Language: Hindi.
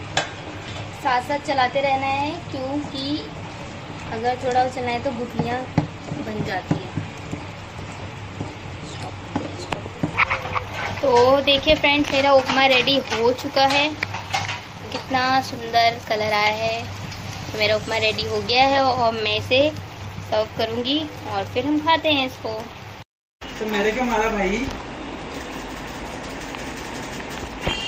साथ साथ चलाते रहना है क्योंकि अगर थोड़ा चलाएं है तो गुटलियाँ बन जाती हैं तो देखिए फ्रेंड्स मेरा उपमा रेडी हो चुका है कितना सुंदर कलर आया है तो मेरा उपमा रेडी हो गया है और मैं इसे सर्व करूँगी और फिर हम खाते हैं इसको तो मेरे क्या मारा भाई